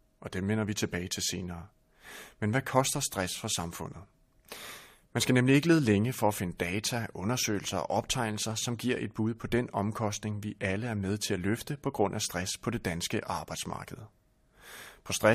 og det minder vi tilbage til senere. Men hvad koster stress for samfundet? Man skal nemlig ikke lede længe for at finde data, undersøgelser og optegnelser, som giver et bud på den omkostning, vi alle er med til at løfte på grund af stress på det danske arbejdsmarked. På